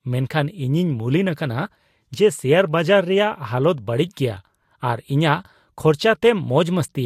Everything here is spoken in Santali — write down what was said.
ᱢᱮᱱᱠᱷᱟᱱ ᱤᱧᱤᱧ ᱢᱩᱞᱤᱱ ᱟᱠᱟᱱᱟ ᱡᱮ ᱥᱮᱭᱟᱨ ᱵᱟᱡᱟᱨ ᱨᱮᱭᱟᱜ ᱦᱟᱞᱚᱛ ᱵᱟᱹᱲᱤᱡ ᱜᱮᱭᱟ ᱟᱨ ᱤᱧᱟᱜ ᱠᱷᱚᱨᱪᱟ ᱛᱮᱢ ᱢᱚᱡᱽᱼᱢᱚᱥᱛᱤᱭᱟ